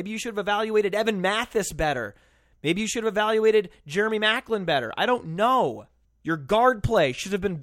Maybe you should have evaluated Evan Mathis better. Maybe you should have evaluated Jeremy Maclin better. I don't know. Your guard play should have been